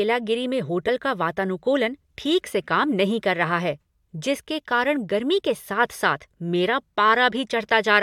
येलागिरी में होटल का वातानुकूलन ठीक से काम नहीं कर रहा है जिसके कारण गर्मी के साथ साथ मेरा पारा भी चढ़ता जा